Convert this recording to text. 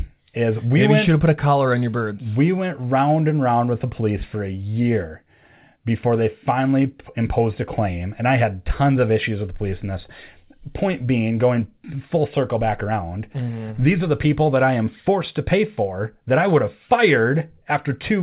is we Maybe went, you should have put a collar on your birds. We went round and round with the police for a year before they finally p- imposed a claim. And I had tons of issues with the police in this. Point being, going full circle back around, mm-hmm. these are the people that I am forced to pay for that I would have fired after two